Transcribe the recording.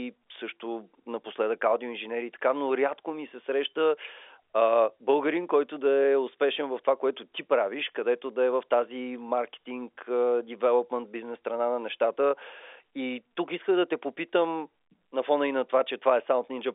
също напоследък аудиоинженери и така, но рядко ми се среща а, българин, който да е успешен в това, което ти правиш, където да е в тази маркетинг, девелопмент, бизнес страна на нещата. И тук исках да те попитам на фона и на това, че това е Sound Ninja